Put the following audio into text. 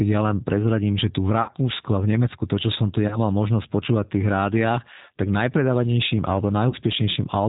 tak ja len prezradím, že tu v Rakúsku a v Nemecku, to čo som tu ja mal možnosť počúvať v tých rádiách, tak najpredávanejším alebo najúspešnejším